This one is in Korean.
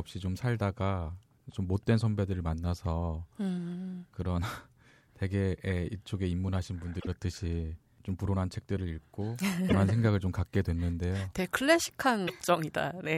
없이 좀 살다가 좀 못된 선배들을 만나서 음. 그런 되게 이쪽에 입문하신 분들이 그렇듯이 좀 불온한 책들을 읽고 불온한 생각을 좀 갖게 됐는데요. 되게 클래식한 역정이다. 네.